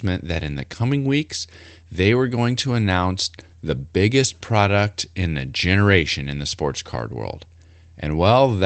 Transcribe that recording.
that in the coming weeks, they were going to announce the biggest product in the generation in the sports card world. And well,